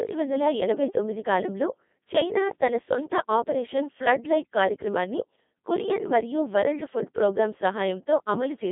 వందల ఎనభై తొమ్మిది కాలంలో, చైనా తన సొంత ఆపరేషన్ ఫ్లడ్ లైక్ కార్యక్రమాన్ని కురియన్ మరియు వరల్డ్ ఫుడ్ ప్రోగ్రామ్ సహాయంతో అమలు